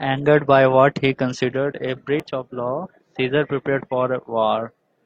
Angered by what he considered a breach of law, Caesar prepared for war.